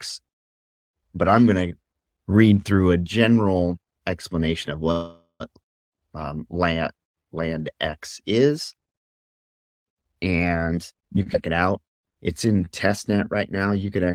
But I'm going to read through a general explanation of what um, land, land X is, and you can check it out. It's in testnet right now. You can